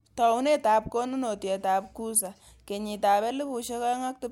Taunet ap koonunotyat ap Kuza, kenyit 2021.